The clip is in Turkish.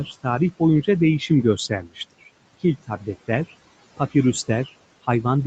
tarih boyunca değişim göstermiştir. Kil tabletler, papirüsler, hayvan